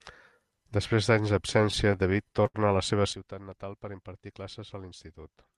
Després d'anys d'absència, David torna a la seva ciutat natal per impartir classes a l'institut.